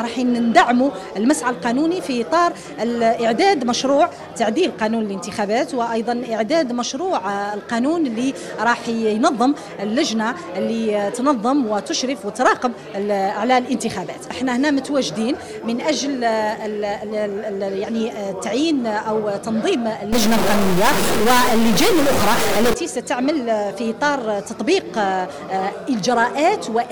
رايحين ندعموا المسعى القانوني في اطار اعداد مشروع تعديل قانون الانتخابات وايضا اعداد مشروع آه، القانون اللي راح ينظم اللجنه اللي تنظم وتشرف وتراقب على الانتخابات احنا هنا متواجدين من اجل يعني آه، تعيين او تنظيم اللجنه القانونيه واللجان الاخرى التي ستعمل في اطار تطبيق آه، آه، اجراءات